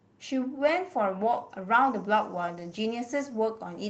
she went for a walk around the block while the Geniuses worked on it